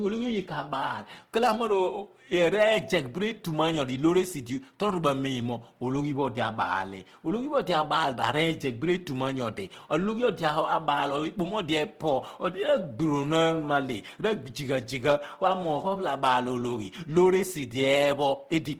ologhi oye kabaal klamo a reezeh bin re tuman nyodi tro bo amen mo ologhi pho odi abaal u, ologhi pho odi abaal bo a reezeegh retuman nyo di ologhi abaal ekpom mo odi epoh odi r`aburonan maleh odi ra jigha jigh ku amoogh opha la baal ologhi loor esi di eepho edi